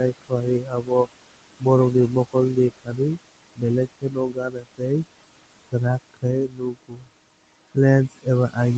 khlaio abo borokni mokolni thani belai kheno gana tei kwrak khe nukjago. Lens eba aina